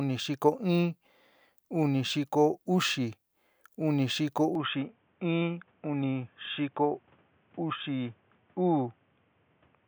uni xiko iin, uni xiko uxi. uni xiko uxi in, uni xiko uxi uu.